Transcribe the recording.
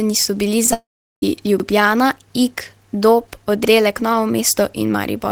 so bili Ljubljana, Ig, Dob, oddelek Novo mesto in Maribor.